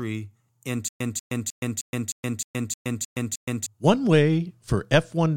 into One way for F1